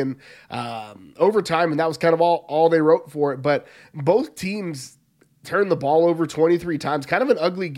in um, overtime, and that was kind of all all they wrote for it. But both teams turned the ball over 23 times. Kind of an ugly